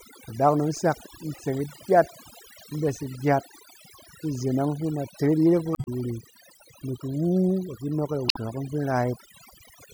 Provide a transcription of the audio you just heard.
adakunom sak in tseng yit gyat ni bɛs yit gyat. Ni zen yɔng fin na tere yit iyɛrɛk wu nawuwuri, nɛk iwu wu a ki nɔɔk yit nkyɔrɔng ɔng fin in ra yit.